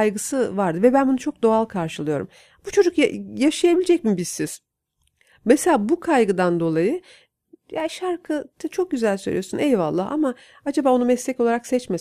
kaygısı vardı ve ben bunu çok doğal karşılıyorum. Bu çocuk ya- yaşayabilecek mi bizsiz? Mesela bu kaygıdan dolayı ya şarkı çok güzel söylüyorsun eyvallah ama acaba onu meslek olarak seçmesem